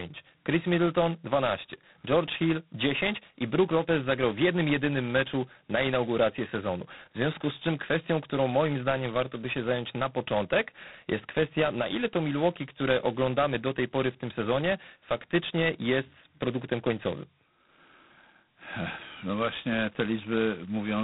Chris Middleton 12, George Hill 10 i Brook Lopez zagrał w jednym jedynym meczu na inaugurację sezonu. W związku z czym kwestią, którą moim zdaniem warto by się zająć na początek, jest kwestia na ile to Milwaukee, które oglądamy do tej pory w tym sezonie, faktycznie jest produktem końcowym. No właśnie te liczby mówią,